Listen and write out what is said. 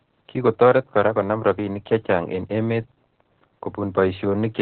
Kikotorit kora konam robinik che chang eng emet kobun boisionik